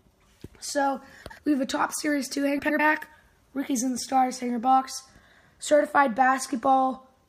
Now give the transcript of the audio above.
So, we have a Topps Series 2 hanger pack, Rookies in the Stars hanger box, Certified Basketball